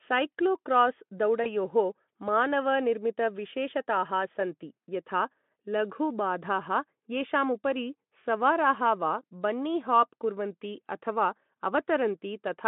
cyclocross दौडयोः मानवनिर्मितविशेषताः सन्ति यथा लघुबाधाः येषां उपरि सवाराः वा बन्नी हॉप् कुर्वन्ति अथवा अवतरन्ति तथा